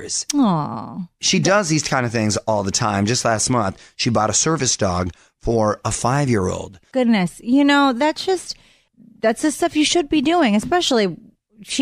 Aww. She does these kind of things all the time. Just last month, she bought a service dog for a five year old. Goodness. You know, that's just, that's the stuff you should be doing, especially she